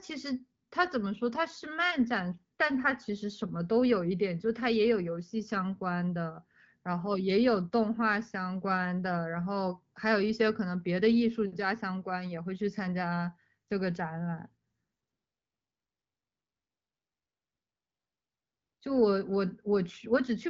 其实它怎么说？它是漫展，但它其实什么都有一点，就它也有游戏相关的，然后也有动画相关的，然后还有一些可能别的艺术家相关也会去参加这个展览。就我我我去，我只去